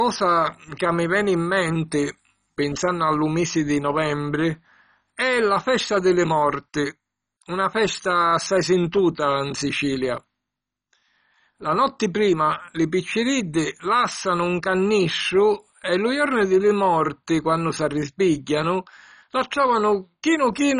cosa ca mi veni in menti, pinsannu a lu misi di Novembri, è la Festa di li Morti, una festa assai sintuta in Sicilia. La notti prima li picciriddi làssanu un cannistru e lu jornu di li Morti, quannu s'arrisbìgghianu, l'attròvanu chinu chinu